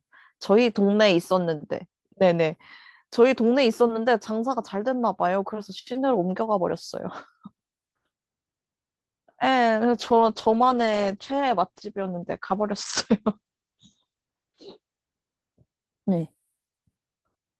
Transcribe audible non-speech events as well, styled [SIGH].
저희 동네에 있었는데 네네 저희 동네에 있었는데 장사가 잘 됐나 봐요. 그래서 시내로 옮겨가 버렸어요. 예, 그래서 저, 저만의 최애 맛집이었는데 가버렸어요. [LAUGHS] 네.